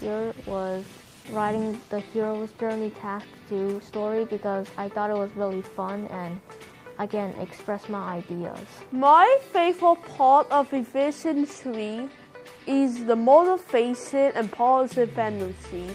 year was writing the Hero's Journey Task 2 story because I thought it was really fun and again express my ideas. My favorite part of Division 3 is the motivation and positive energy.